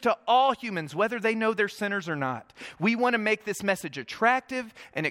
to all humans, whether they know they're sinners or not. We want to make this message attractive and